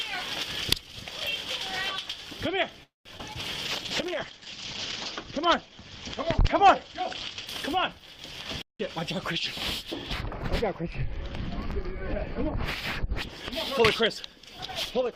Come here. Come here. Come on. Come on. Come on. Go. Come on. Shit, watch out, Kristian. Watch out, Kristian. Come on. Come on Pull it, Chris. Pull it,